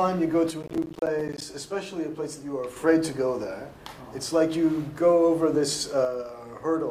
time you go to a new place, especially a place that you are afraid to go there, it's like you go over this uh, hurdle